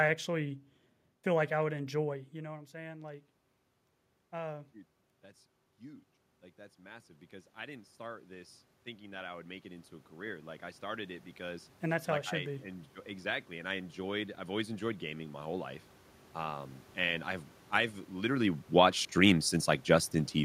actually feel like I would enjoy. You know what I'm saying? Like, uh, Dude, that's huge. Like that's massive because I didn't start this thinking that I would make it into a career. Like I started it because and that's how like, it should I be exactly. And I enjoyed. I've always enjoyed gaming my whole life, um, and I've I've literally watched streams since like Justin